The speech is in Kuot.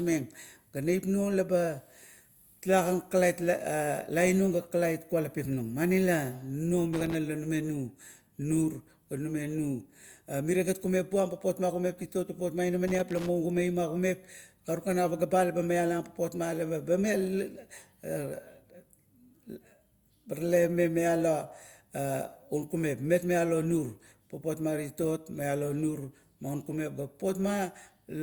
meng ga neipnu leba talagan kalait lainun ga kalait kualapit nung. Mani la nunuo migana la nume nunur ga nume nu mirie gat kumep buam, papot ma inamaniap la ugamai ma kumep, karukan a pageap ba leba maialang u kumep mimet maialo nur. Papot ma titot ma ialo nur maun kumep, ga papot ma la